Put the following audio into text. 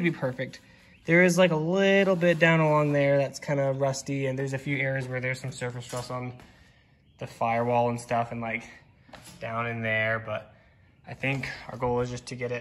to be perfect. There is like a little bit down along there that's kind of rusty and there's a few areas where there's some surface rust on the firewall and stuff and like down in there. But I think our goal is just to get it